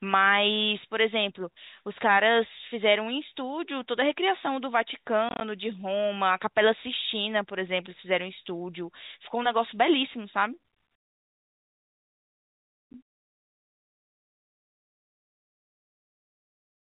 Mas, por exemplo, os caras fizeram em estúdio toda a recriação do Vaticano, de Roma, a Capela Sistina, por exemplo, eles fizeram em estúdio. Ficou um negócio belíssimo, sabe?